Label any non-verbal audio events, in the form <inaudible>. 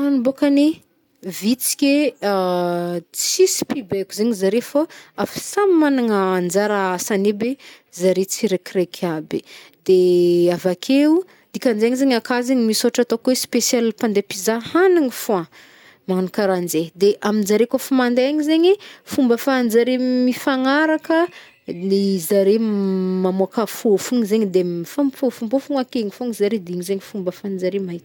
bôkagny, vitsike, <hesitation> tsisy mpibeko zegny zare, fô efa samy magnagna <hesitation> anjara asany neby zare tsirekireky aby. De <hesitation> avakeo, dikanjegny zagny aka zegny mis ôhatra ataok oe spesialy mpandeh mpizaha hanigny fôgna, magnagno karahanjay. De aminjare kôf mandeh zegny, fomba ahafahanjare m- mifagnaraka ny- zare m- mamôka fôfôgno zegny de mifamôfofompôfogna akegny fôgn zare de zegny n fomba ahafahanjare